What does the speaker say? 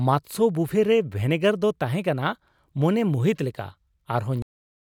ᱢᱟᱛᱥᱚ ᱵᱩᱯᱷᱮ ᱨᱮ ᱵᱷᱮᱱᱮᱜᱟᱨ ᱫᱚ ᱛᱟᱦᱮᱸ ᱠᱟᱱᱟ ᱢᱚᱱᱮ ᱢᱩᱦᱤᱛ ᱞᱮᱠᱟ ! ᱟᱨᱦᱚᱸ